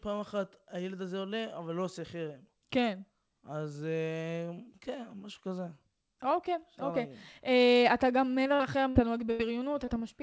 פעם אחת הילד הזה עולה, אבל לא עושה חירים. כן. אז אה, כן, משהו כזה. אוקיי, אוקיי. אה, אתה גם מעבר לחרם, אתה נוהג בבריונות, אתה משפיל,